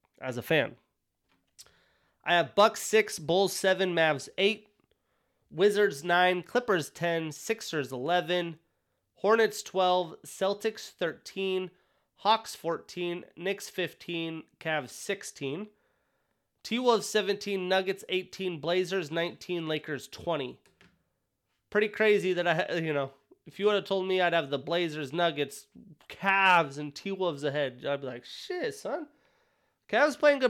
as a fan. I have Bucks six, Bulls seven, Mavs eight, Wizards nine, Clippers ten, Sixers eleven. Hornets 12, Celtics 13, Hawks 14, Knicks 15, Cavs 16, T Wolves 17, Nuggets 18, Blazers 19, Lakers 20. Pretty crazy that I, you know, if you would have told me I'd have the Blazers, Nuggets, Cavs, and T Wolves ahead, I'd be like, shit, son. Cavs playing good